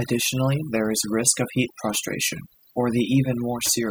Additionally, there is risk of heat prostration or the even more serious